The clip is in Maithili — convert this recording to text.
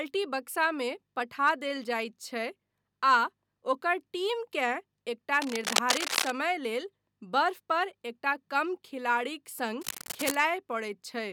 बक्सामे पठा देल जायत छै आ ओकर टीमकेँ एकटा निर्धारित समय लेल बर्फ पर एकटा कम खिलाड़ीक सङ्ग खेलाय पड़ैत छै।